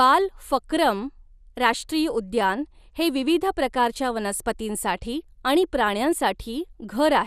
बालफक्रम राष्ट्रीय उद्यान हे विविध प्रकारच्या वनस्पतींसाठी आणि प्राण्यांसाठी घर